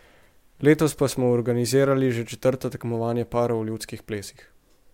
Letos pa smo organizirali že četrto tekmovanje parov v ljudskih plesih.